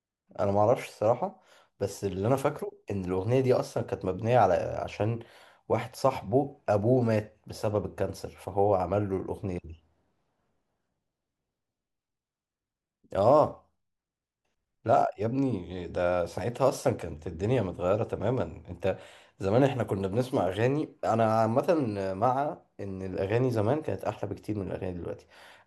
انا ما اعرفش الصراحه بس اللي انا فاكره ان الاغنيه دي اصلا كانت مبنيه على عشان واحد صاحبه ابوه مات بسبب الكانسر فهو عمل له الاغنيه دي اه لا يا ابني ده ساعتها اصلا كانت الدنيا متغيره تماما انت زمان احنا كنا بنسمع اغاني انا عامه مع ان الاغاني زمان كانت احلى بكتير من الاغاني دلوقتي